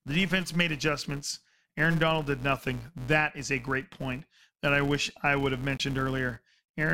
The defense made adjustments. Aaron Donald did nothing. That is a great point that I wish I would have mentioned earlier. Aaron